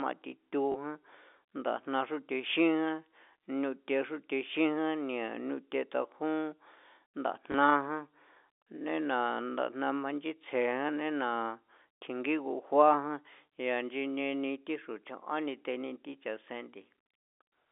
thio tho jan ndajna xruthexin jan nuthe xruthexin jañaan niuthe thajon ndajna jan nena ndajna jma nchitsjen jan neina thingi jua yaa inchi jine ni ni xro cha teni thi chaseen nthii.